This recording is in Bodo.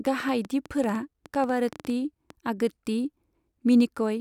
गाहाय दीपफोरा कावारत्ती, आगत्ती, मिनिकय